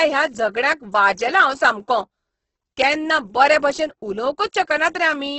ह्या झगड्यांक वाजेलां हांव सामकों. केन्ना बरेभाशेन उलोवंकच शकनात रे आमी?